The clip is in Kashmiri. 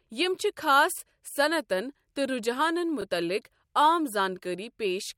یِم چھِ خاص صنعتَن تہٕ رُجحانَن متعلق عام زانٛکٲرِی پیش